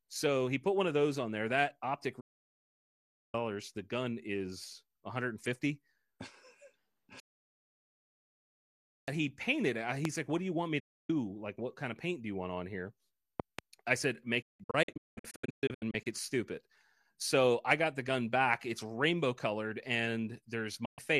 So he put one of those on there. That optic dollars. The gun is 150. dollars he painted it. He's like, What do you want me do? Like, what kind of paint do you want on here? I said, Make it bright, make it offensive, and make it stupid. So I got the gun back. It's rainbow colored, and there's my